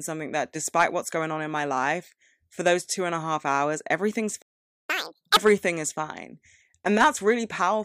something that, despite what's going on in my life, for those two and a half hours, everything's fine. Everything is fine. And that's really